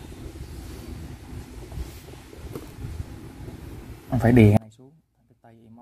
em phải đè cái này xuống cái tay em